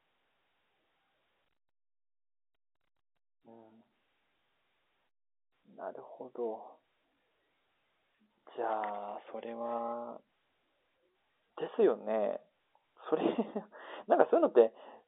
うん。なるほど。じゃあ、それは、ですよね。それ なんかそういうのって、